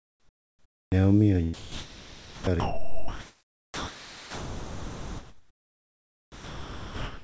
Ne omiyo ji